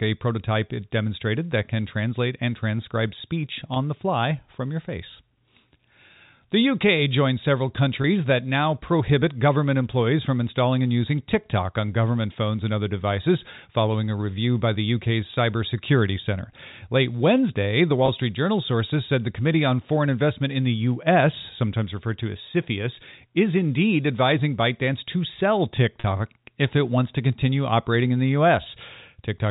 a prototype it demonstrated that can translate and transcribe speech on the fly from your face. The UK joins several countries that now prohibit government employees from installing and using TikTok on government phones and other devices, following a review by the UK's Cybersecurity Center. Late Wednesday, the Wall Street Journal sources said the Committee on Foreign Investment in the US, sometimes referred to as CFIUS, is indeed advising ByteDance to sell TikTok if it wants to continue operating in the U.S. TikTok